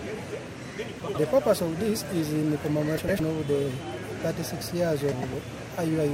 The purpose of this is in commemoration of the 36 years of IUIU